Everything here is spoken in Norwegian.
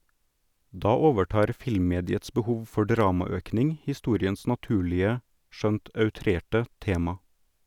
Da overtar filmmediets behov for dramaøkning historiens naturlige - skjønt outrerte - tema.